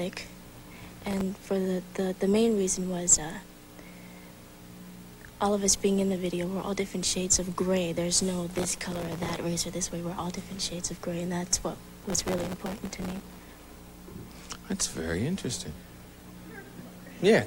and for the, the, the main reason was uh, all of us being in the video, we're all different shades of gray. There's no this color or that race or this way. We're all different shades of gray, and that's what was really important to me. That's very interesting. Yeah,